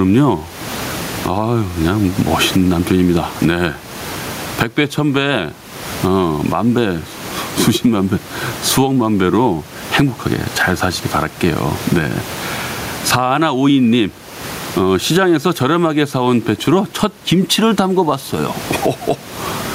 그럼요. 아유, 그냥 멋있는 남편입니다. 네. 백배 천배, 어, 만배, 수십만배, 수억만배로 행복하게 잘 사시기 바랄게요. 네. 사하나 오이님, 어, 시장에서 저렴하게 사온 배추로 첫 김치를 담궈 봤어요.